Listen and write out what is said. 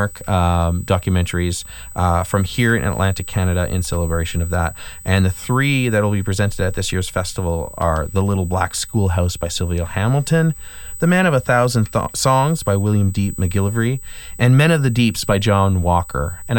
um, documentaries uh, from here in Atlantic Canada uh, in celebration of that. And the three that will be presented at this year's festival are The Little Black Schoolhouse by Sylvia Hamilton, The Man of a Thousand Th- Songs by William Deep MacGillivray, and Men of the Deeps by John Walker. And